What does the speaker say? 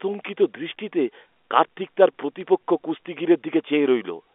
আতঙ্কিত দৃষ্টিতে কার্তিক তার প্রতিপক্ষ কুস্তিগীরের দিকে চেয়ে রইলো।